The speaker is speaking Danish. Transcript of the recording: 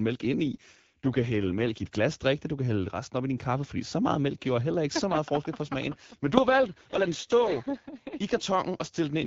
mælk ind i. Du kan hælde mælk i et glas, drikke det, du kan hælde resten op i din kaffe, fordi så meget mælk giver heller ikke så meget forskel for smagen. Men du har valgt at lade den stå i kartongen og stille den ind